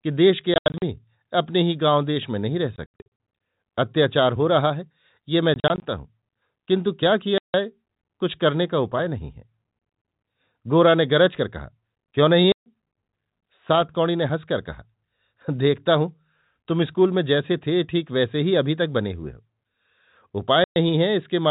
कि देश के आदमी अपने ही गांव देश में नहीं रह सकते अत्याचार हो रहा है ये मैं जानता हूं किंतु क्या किया जाए कुछ करने का उपाय नहीं है गोरा ने गरज कर कहा क्यों नहीं सात कौड़ी ने हंसकर कहा देखता हूं तुम स्कूल में जैसे थे ठीक वैसे ही अभी तक बने हुए हो उपाय नहीं है इसके